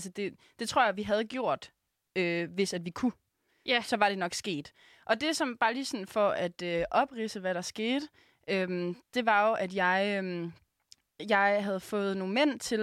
det, det tror jeg, vi havde gjort, øh, hvis at vi kunne yeah. så var det nok sket. Og det, som bare lige sådan for at øh, oprise, hvad der skete, øhm, det var jo, at jeg, øhm, jeg havde fået nogle mænd til